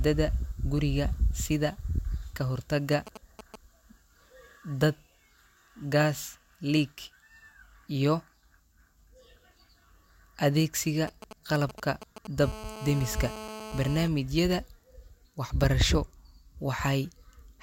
badadha guriga sitha kahortaga dad gas lig iyo adhegsiga qalabka dab damiska barnamijka wax barasho waxee